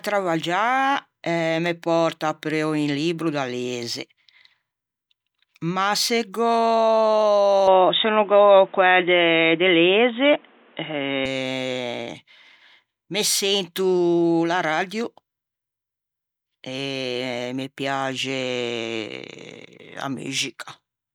travaggiâ me pòrto un libbro da leze ma se gh'ò se no gh'ò coæ de leze eh me sento l'araddio e me piaxe a muxica